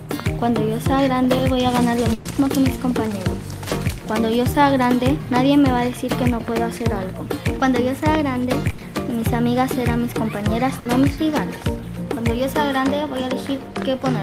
Cuando yo sea grande, voy a ganar lo mismo que mis compañeros. Cuando yo sea grande, nadie me va a decir que no puedo hacer algo. Cuando yo sea grande, mis amigas serán mis compañeras, no mis rivales. Cuando yo sea grande, voy a elegir qué ponerme.